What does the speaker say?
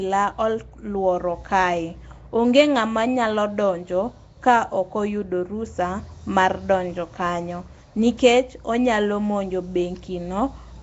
ol oluoro kae .Onge ng'ama nyalo donjo ka ok oyudo rusa mar donjo kanyo nikech onyalo monjo bengi no